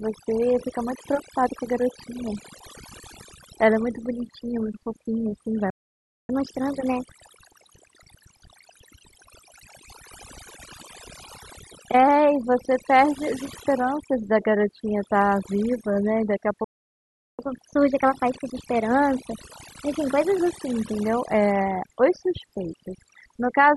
você fica muito preocupado com a garotinha. Ela é muito bonitinha, muito fofinha, assim, vai mostrando, né? É, e você perde as esperanças da garotinha estar viva, né? Daqui a pouco surge aquela faísca de esperança. Enfim, coisas assim, entendeu? É, Os Suspeitos. No caso,